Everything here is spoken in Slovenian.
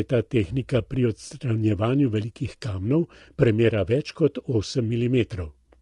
ta tehnika pri odstranjevanju velikih kamnov, premera več kot osem milimetrov.